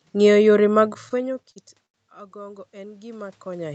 Ng'eyo yore mag fwenyo kit ongogo en gima konyo ahinya.